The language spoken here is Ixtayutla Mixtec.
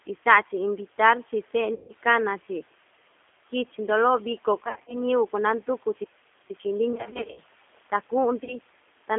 isa'a‑chi invitar chii se'e‑ndi kana‑chi kichi‑ndo lo'o viko katyi ñɨvɨ kunanduku‑chi chii‑ndi ndya ve'e ta ku'un‑ndi ta